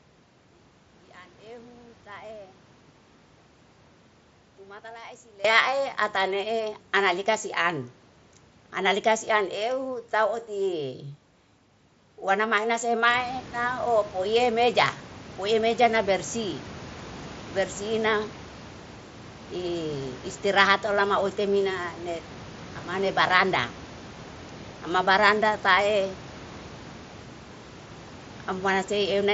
Ian ehu tae tumata lae silea ae atanee analika sian, analika sian ehu tau otie wana mahen nase mae nau opo iye meja. Opo iye meja nabersi, bersina i istirahat olama otie mina ne amane baranda. Ama baranda tae manasei eu nai